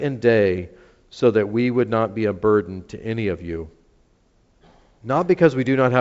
and day so that we would not be a burden to any of you. Not because we do not have